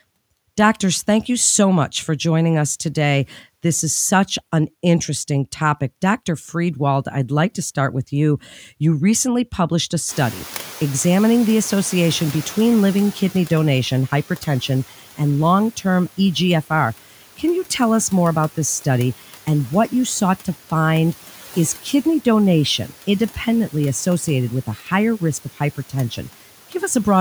Doctors, thank you so much for joining us today. This is such an interesting topic. Dr. Friedewald, I'd like to start with you. You recently published a study examining the association between living kidney donation, hypertension, and long term EGFR. Can you tell us more about this study and what you sought to find? Is kidney donation independently associated with a higher risk of hypertension? Give us a broad